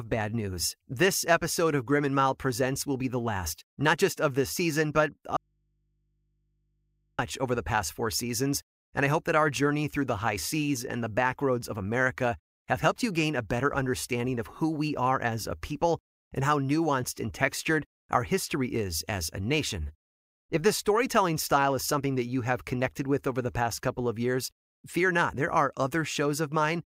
of bad news. This episode of Grim and Mild Presents will be the last, not just of this season, but of much over the past four seasons, and I hope that our journey through the high seas and the backroads of America have helped you gain a better understanding of who we are as a people and how nuanced and textured our history is as a nation. If this storytelling style is something that you have connected with over the past couple of years, fear not, there are other shows of mine